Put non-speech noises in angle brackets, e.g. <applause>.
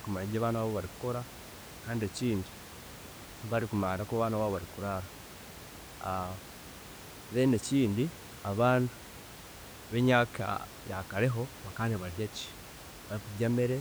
barikureeba ebi abaana baabo barikukora kandi ekindi bakaba barikumanya noku abaana baabo barikuraara. <hesitation> then ekindi abaana bemyaaaka ya kareho bakaba nibarya gye, barikurya emere